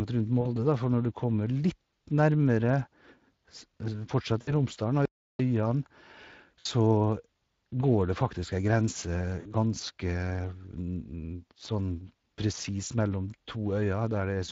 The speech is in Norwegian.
rundt Molde, da, for når du kommer litt nærmere s esv fortsatt Romsdalen og øyene, så går det faktisk ei grense ganske v n nd sånn presis mellom to øyer, der det er